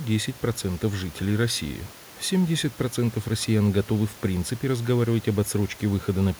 10% жителей России. 70% россиян готовы в принципе разговаривать об отсрочке выхода на